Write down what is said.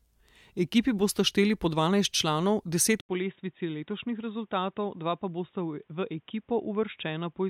Ekipi bosta šteli po dvanajst članov, deset po lestvici letošnjih rezultatov, dva pa bosta v ekipo uvrščena po